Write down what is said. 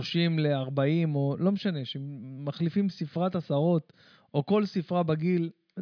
אה, ל-40, או לא משנה, שמחליפים ספרת עשרות, או כל ספרה בגיל,